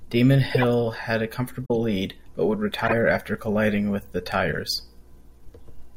Damon Hill had a comfortable lead but would retire after colliding with the tyres.